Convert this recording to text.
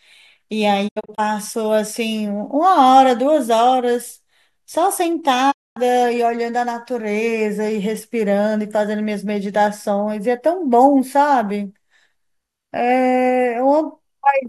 E aí eu passo, assim, uma hora, duas horas só sentada e olhando a natureza e respirando e fazendo minhas meditações. E é tão bom, sabe? É, onde vai